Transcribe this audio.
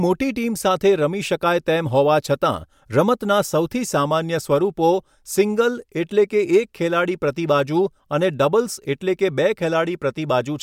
મોટી ટીમ સાથે રમી શકાય તેમ હોવા છતાં, રમતના સૌથી સામાન્ય સ્વરૂપો સિંગલ એટલે કે એક ખેલાડી પ્રતિ બાજુ અને ડબલ્સ એટલે કે બે ખેલાડી પ્રતિ બાજુ